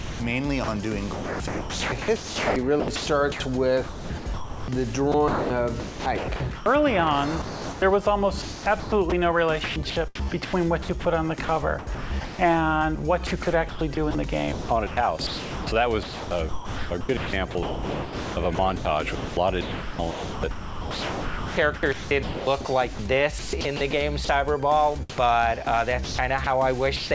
mainly on doing graphics. My history really starts with the drawing of type. Early on, there was almost absolutely no relationship between what you put on the cover and what you could actually do in the game. Haunted House. So that was a, a good example of a, of a montage with a lot of different elements that told the story. The characters didn't look like this in the game Cyberball, but uh, that's kind of how I wish they